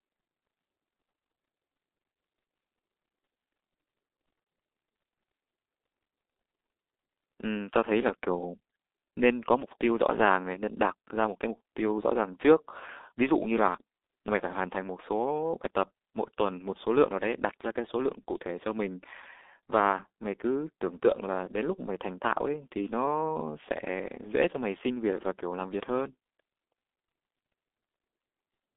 Ừ, tao thấy là kiểu nên có mục tiêu rõ ràng này, nên đặt ra một cái mục tiêu rõ ràng trước. Ví dụ như là mày phải hoàn thành một số bài tập mỗi tuần, một số lượng nào đấy, đặt ra cái số lượng cụ thể cho mình và mày cứ tưởng tượng là đến lúc mày thành thạo ấy thì nó sẽ dễ cho mày xin việc và kiểu làm việc hơn.